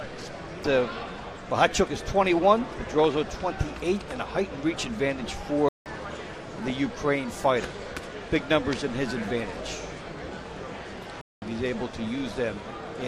The Bohachuk is 21, Pedroso 28, and a height and reach advantage for the Ukraine fighter. Big numbers in his advantage. He's able to use them